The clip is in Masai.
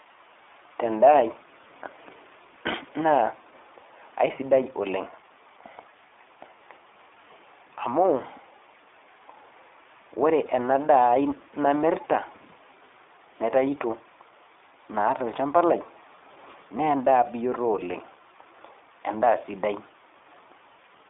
tendaa ai naa aisidai oleng amu ore ena daa ai namirrta naitaito naa tolchamba lai naa endaa biyioto oleng endaa sidai